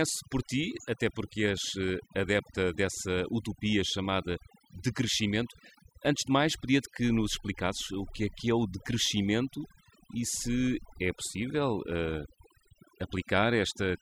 começo por ti, até porque és eh, adepta dessa utopia chamada decrescimento. Antes de mais, pedia-te que nos explicasses o que é que é o decrescimento e se é possível uh, aplicar esta